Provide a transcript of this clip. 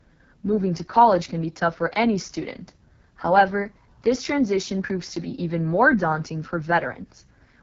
Moving to college can be tough for any student. However, this transition proves to be even more daunting for veterans.